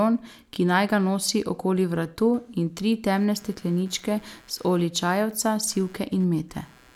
ki naj ga nosi okoli vratu, in tri temne stekleničke z olji čajevca, sivke in mete.